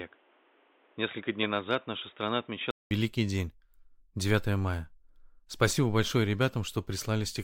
Олег. Несколько дней назад наша страна отмечала Великий день, 9 мая. Спасибо большое ребятам, что прислали